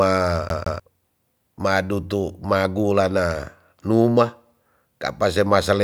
ma madutu magula na numa kapa sema